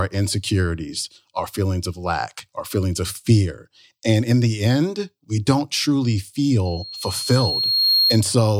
our insecurities, our feelings of lack, our feelings of fear. And in the end, we don't truly feel fulfilled. And so